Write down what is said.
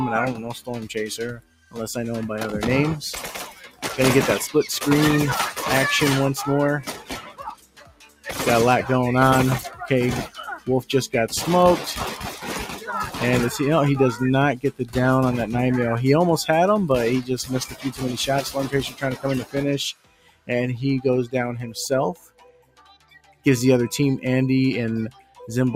and I don't know Storm Chaser unless I know him by other names. Gonna get that split screen action once more. Got a lot going on. Okay, Wolf just got smoked. And you know, he does not get the down on that 9 He almost had him, but he just missed a few too many shots. Lung Tracer trying to come in to finish. And he goes down himself. Gives the other team, Andy and